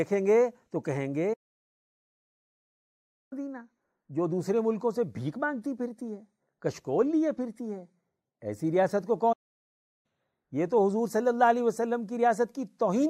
دیکھیں گے تو کہیں گے مدینہ جو دوسرے ملکوں سے بھیک مانگتی پھرتی ہے کشکول لیے پھرتی ہے ایسی ریاست کو کون یہ تو حضور صلی اللہ علیہ وسلم کی ریاست کی توہین